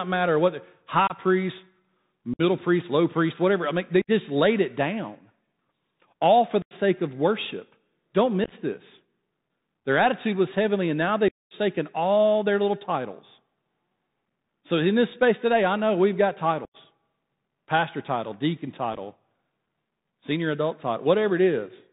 matter what high priest, middle priest, low priest, whatever. I mean, they just laid it down, all for sake of worship. Don't miss this. Their attitude was heavenly, and now they've forsaken all their little titles. So, in this space today, I know we've got titles pastor title, deacon title, senior adult title, whatever it is.